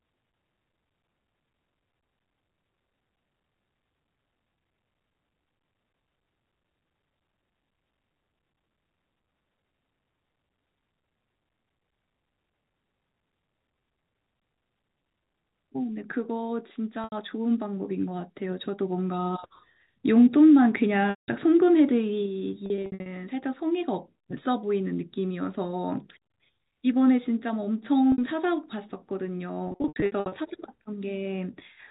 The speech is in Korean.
어, 근데 그거 진짜 좋은 방법인 것 같아요. 저도 뭔가 용돈만 그냥 딱 송금해드리기에는 살짝 성의가 없어 보이는 느낌이어서 이번에 진짜 뭐 엄청 찾아봤었거든요. 꼭 그래서 찾아봤던 게